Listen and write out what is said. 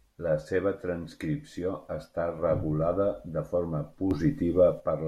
La seva transcripció està regulada de forma positiva per